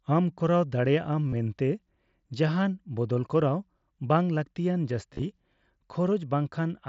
ᱟᱢ ᱠᱚᱨᱟᱣ ᱫᱟᱲᱮᱭᱟᱜᱼᱟᱢ ᱢᱮᱱᱛᱮ ᱡᱟᱦᱟᱱ ᱵᱚᱫᱚᱞ ᱠᱚᱨᱟᱣ, ᱵᱟᱝ ᱞᱟᱹᱠᱛᱤᱭᱟᱱ ᱡᱟᱹᱥᱛᱤ ᱠᱷᱚᱨᱚᱪ ᱵᱟᱝᱠᱷᱟᱱ